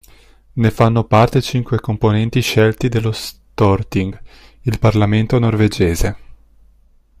Ne fanno parte cinque componenti scelti dallo Storting, il parlamento norvegese.